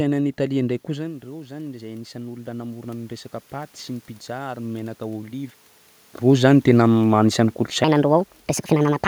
kolotsainan'ny Italia ndraiky ko zany reo zany zay anisanolona namorona ny resaka paty sy ny pizza ny menaka olive ro zany no tena man-anisany kolotsaina ndro ao resaky finanagna